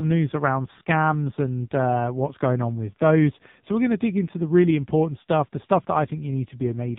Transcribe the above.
of news around scams and uh, what's going on with those. So we're going to dig into the really important stuff, the stuff that I think you need to be made